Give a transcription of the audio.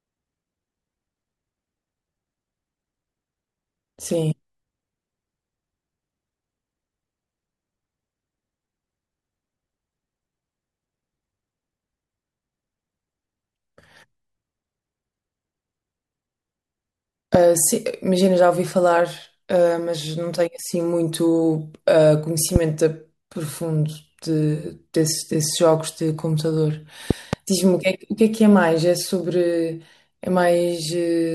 Sim. Ah, sim, imagina, já ouvi falar, ah, mas não tenho assim muito ah, conhecimento de- profundo de, desses, desses jogos de computador. Diz-me o que é, que o que é que é mais? É sobre. É mais.